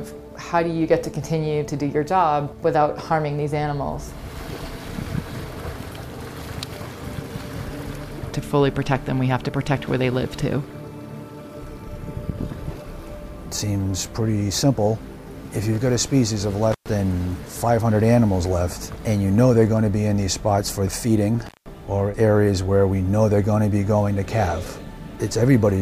how do you get to continue to do your job without harming these animals? To fully protect them, we have to protect where they live too. It seems pretty simple, if you've got a species of less than 500 animals left and you know they're going to be in these spots for feeding or areas where we know they're going to be going to calve, it's everybody's